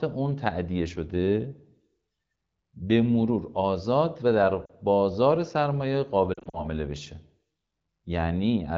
اون تعدیه شده به مرور آزاد و در بازار سرمایه قابل معامله بشه یعنی از